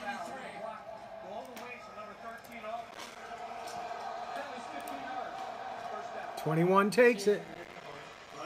21 takes it. Well,